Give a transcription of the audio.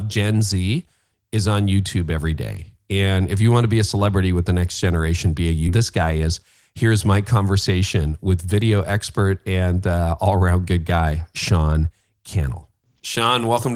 Gen Z is on YouTube every day. And if you want to be a celebrity with the next generation, be a this guy is. Here's my conversation with video expert and uh, all around good guy, Sean Cannell. Sean, welcome